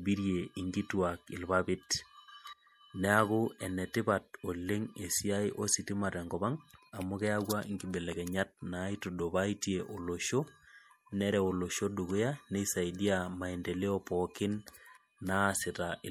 naitobirie nkiituak irpapit. Neeku enetipat oleng esiai ositima tenkopang, amu keyau nkibelekenyat naitudupatie olosho ,neretu olosho dukuya ,neisaidia maendeleo pookin naasita